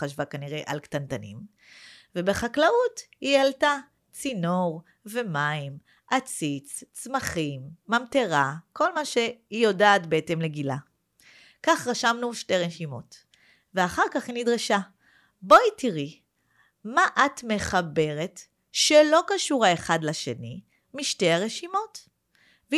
חשבה כנראה על קטנטנים. ובחקלאות היא העלתה צינור ומים, עציץ, צמחים, ממטרה, כל מה שהיא יודעת בהתאם לגילה. כך רשמנו שתי רשימות. ואחר כך היא נדרשה, בואי תראי מה את מחברת שלא קשור האחד לשני משתי הרשימות. והיא